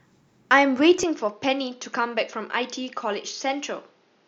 I am waiting for Penny to come back from I T E College Central